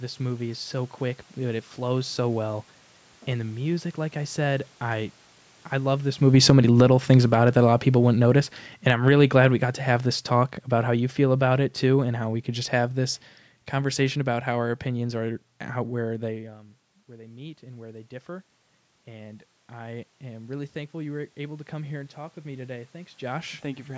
this movie is so quick, but it flows so well. And the music, like I said, I I love this movie. So many little things about it that a lot of people wouldn't notice. And I'm really glad we got to have this talk about how you feel about it too, and how we could just have this conversation about how our opinions are, how where they um where they meet and where they differ. And I am really thankful you were able to come here and talk with me today. Thanks, Josh. Thank you for